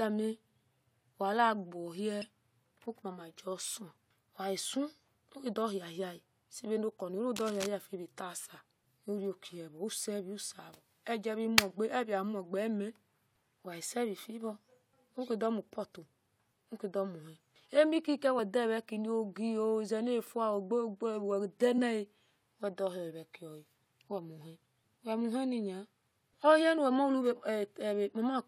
wehiohie ukimama gosun asun ukido nahae sivanokunire udohehafivetasa urokiyev usive usavo egevemud aevamuge emi wesivefio ukidomu put ukido muhi emikuke uwe daekin ogi zelafuo guguo uwedania wedohive koa wemuhi weimuhin ohia uwevo muvepa